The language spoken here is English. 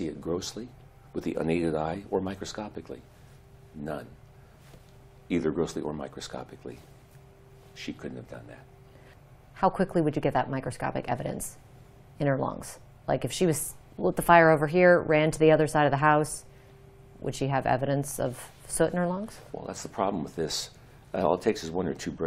it grossly with the unaided eye or microscopically. None. Either grossly or microscopically. She couldn't have done that. How quickly would you get that microscopic evidence in her lungs? Like if she was lit the fire over here, ran to the other side of the house, would she have evidence of soot in her lungs? Well, that's the problem with this. Uh, all it takes is one or two